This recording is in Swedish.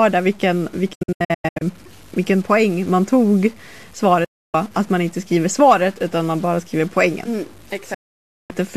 där vilken, vilken, eh, vilken poäng man tog svaret på, att man inte skriver svaret utan man bara skriver poängen. Mm, så inte